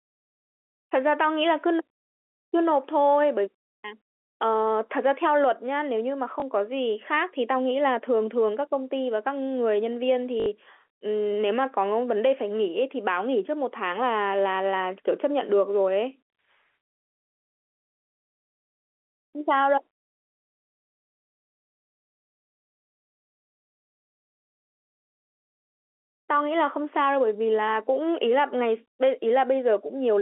Thật ra tao nghĩ là cứ cứ nộp thôi bởi vì là, ờ, thật ra theo luật nhá nếu như mà không có gì khác thì tao nghĩ là thường thường các công ty và các người nhân viên thì ừm, nếu mà có vấn đề phải nghỉ ấy, thì báo nghỉ trước một tháng là là là kiểu chấp nhận được rồi ấy không sao đâu Tao nghĩ là không sao đâu bởi vì là cũng ý là ngày bây- ý là bây giờ cũng nhiều